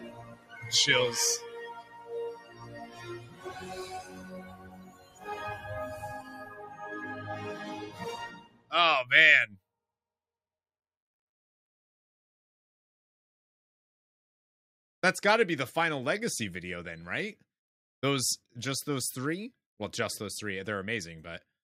Chills. Oh, man. That's got to be the final legacy video then, right? Those, just those three? Well, just those three. They're amazing, but...